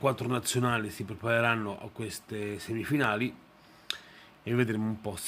quattro nazionali si prepareranno a queste semifinali e vedremo un po'